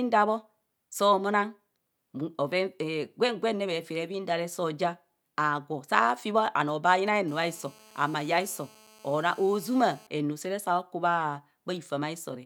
revinda bho soo nang soo nang gwen gwen re bhefi revinda soo ja agwo saa bhafi bho bhanoo baa yina henu bhiso humo ayaa hiso oazuma henu sere caukubha bha hifemiso re